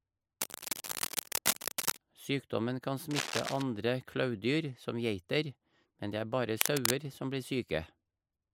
Sykdommen kan smitte andre klauvdyr som geiter , men det er bare sauer som blir syke.